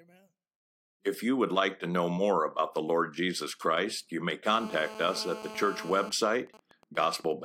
Amen. If you would like to know more about the Lord Jesus Christ, you may contact us at the church website,